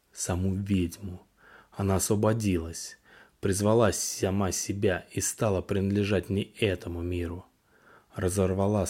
Саму ведьму. Она освободилась, призвалась сама себя и стала принадлежать не этому миру. Разорвала